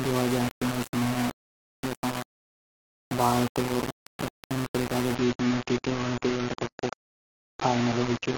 दो हज़ार चौबीस में जसा भारत और दक्षिण अफ्रीका के बीच में टी टवेंटी वर्ल्ड कप को फाइनल होय चो।